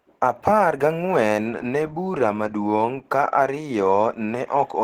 apar gang'wen ne bura maduong’ ka ariyo ne ok